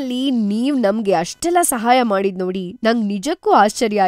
ನೀವ್‌ ನಮ್ಗೆ ಅಷ್ಟೆಲ್ಲ ಸಹಾಯ ಮಾಡಿದ್ನೋಡಿ ನಂಗ್ ನಿಜಕ್ಕೂ ಆಶ್ಚರ್ಯ